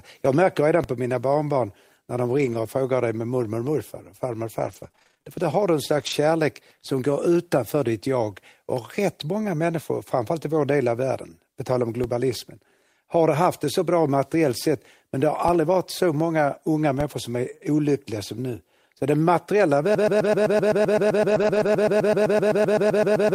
Jag märker redan på mina barnbarn när de ringer och frågar dig med mormor och morfar, farmor och farfar. Därför där har du en slags kärlek som går utanför ditt jag. Och rätt många människor, framförallt i vår del av världen, på tal om globalismen, har haft det så bra materiellt sett men det har aldrig varit så många unga människor som är olyckliga som nu. Så den materiella världen